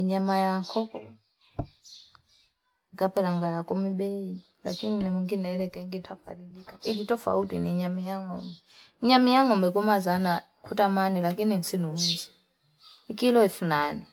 Inyama ya nkoko. Ikapela ngara kumibei. Lakini ni mungi na ile gengi tafadilika. Ibi tofaudi ni nyami yangu. Nyami yangu mbeguma zana kutamani, lakini insinuwezi. Ikiilo elfu nane.